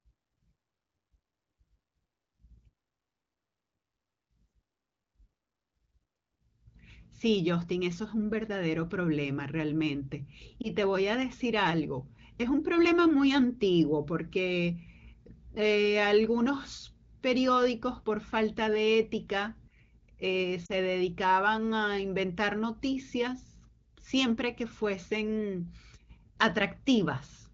Sí, Justin, eso es un verdadero problema realmente. Y te voy a decir algo, es un problema muy antiguo porque eh, algunos periódicos por falta de ética eh, se dedicaban a inventar noticias siempre que fuesen atractivas.